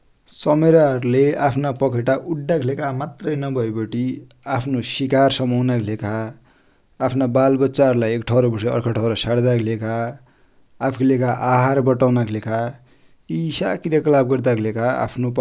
चमेरा हरुले आफ्ना पखेटा उड्डाकि लेखा मात्र नभैबटी आफ्नो सिकार समात्तिकि लेखा, आफ्ना बालबच्चा एक ठाउ बठे अर्का ठाउ सार्दा कि लेखा, आफुकि लेखा आहार बटौनाकि लेखा, यि इशा क्रियकलाप गर्दा कि लेखा आफ्ना